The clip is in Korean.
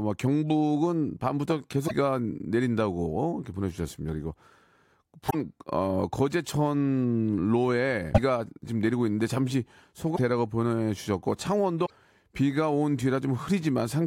뭐 경북은 밤부터 계속 비가 내린다고 이렇게 보내주셨습니다. 그리고 부산 어, 거제천로에 비가 지금 내리고 있는데 잠시 소강 상태라고 보내주셨고 창원도 비가 온 뒤라 좀 흐리지만